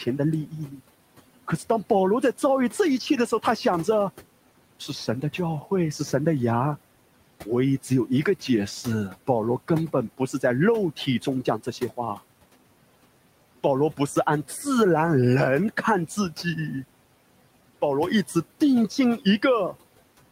前的利益。可是当保罗在遭遇这一切的时候，他想着是神的教诲，是神的牙。唯一只有一个解释：保罗根本不是在肉体中讲这些话。保罗不是按自然人看自己。保罗一直定睛一个